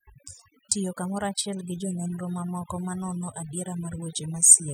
Tiyo kamoro achiel gi jononro mamoko ma nono adiera mar weche masieko